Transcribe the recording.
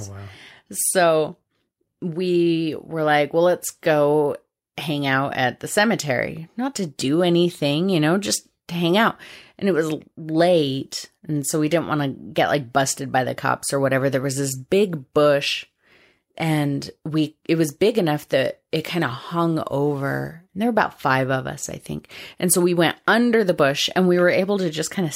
Oh, wow. So we were like, well, let's go hang out at the cemetery, not to do anything, you know, just to hang out. And it was late. And so we didn't want to get like busted by the cops or whatever. There was this big bush and we, it was big enough that it kind of hung over. And there were about five of us, I think. And so we went under the bush and we were able to just kind of